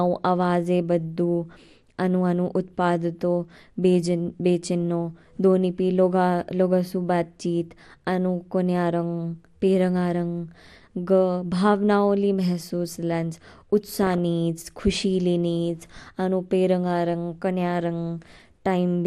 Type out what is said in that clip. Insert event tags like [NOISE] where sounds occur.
ऊ आवाजे बद दु, आनु आनु उत्पाद ऊ। [HESITATION] बेचैन्नो, दोनिपी लौगस ऊ बात चीत, आनु कौनया रंग, पेरंगा रंग। ग भावनाओं ली महसूस लानच, उत्साह निच, खुशी निच, आनु पेरंगा रंग, कौनया रंग टाइम